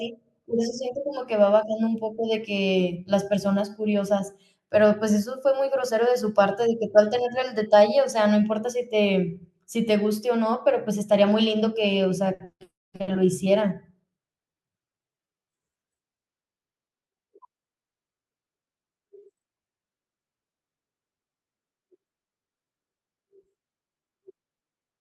así. Por eso siento como que va bajando un poco de que las personas curiosas, pero pues eso fue muy grosero de su parte, de que tú al tener el detalle, o sea, no importa si te si te guste o no, pero pues estaría muy lindo que, o sea, que lo hicieran.